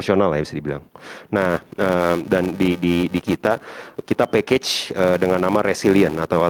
emosional lah ya bisa dibilang. Nah um, dan di, di, di kita kita package uh, dengan nama resilient atau atau sebuah